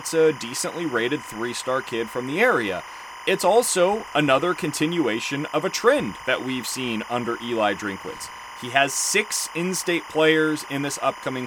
it's a decently rated three star kid from the area it's also another continuation of a trend that we've seen under Eli Drinkwitz. He has six in state players in this upcoming